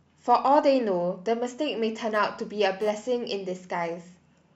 for all they know the mistake may turn out to be a blessing in disguise